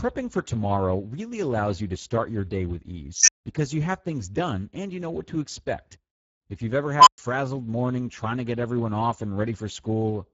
Prepping for tomorrow really allows you to start your day with ease because you have things done and you know what to expect. If you've ever had frazzled morning trying to get everyone off and ready for school